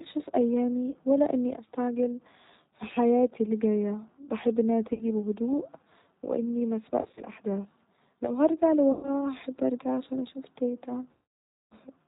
في أيامي ولا إني أستعجل في حياتي اللي جايه ، بحب إنها تيجي بهدوء وإني مسبقش الأحداث لو هرجع لورا أحب أرجع علشان أشوف تيتة اتوفت